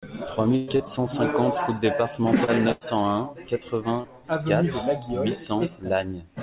trois mille quatre cent cinquante route Départementale neuf cent un, quatre-vingt-quatre, huit cents, Lagnes